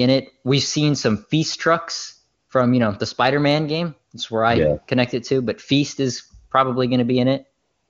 in it. We've seen some feast trucks from you know the Spider-Man game. That's where I yeah. connect it to. But feast is probably going to be in it.